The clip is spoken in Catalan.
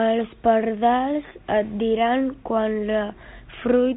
Els pardals et diran quan la fruita